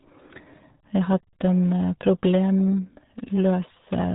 Jeg hadde en problemløs